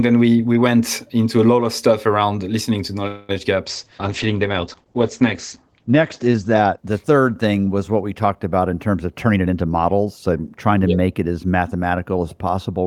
then we we went into a lot of stuff around listening to knowledge gaps and filling them out. What's next? Next is that the third thing was what we talked about in terms of turning it into models. So trying to yep. make it as mathematical as possible,